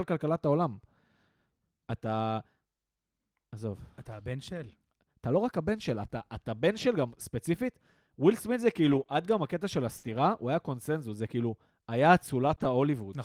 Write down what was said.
על כלכלת העולם? אתה... עזוב. אתה הבן של. אתה לא רק הבן שלה, אתה, אתה בן של גם ספציפית. וויל סמית זה כאילו, עד גם הקטע של הסתירה, הוא היה קונסנזוס, זה כאילו, היה אצולת ההוליווד.